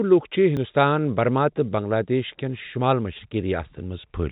لوک چھِ ہندوستان، برما تہٕ بنگلہ دیش کٮ۪ن شمال مشرقی ریاستن منٛز